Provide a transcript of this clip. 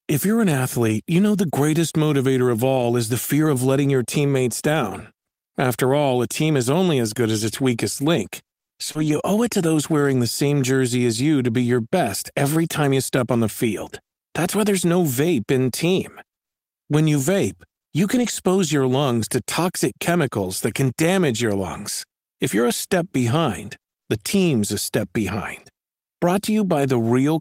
If you're an athlete, you know the greatest motivator of all is the fear of letting your teammates down. After all, a team is only as good as its weakest link. So you owe it to those wearing the same jersey as you to be your best every time you step on the field. That's why there's no vape in team. When you vape, you can expose your lungs to toxic chemicals that can damage your lungs. If you're a step behind, the team's a step behind. Brought to you by The Real